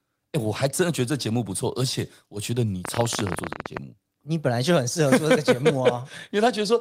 哎，我还真的觉得这节目不错，而且我觉得你超适合做这个节目。你本来就很适合做这个节目啊，因为他觉得说，